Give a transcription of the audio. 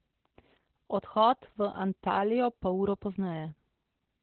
Odhod v Antalijo pa uro pozneje.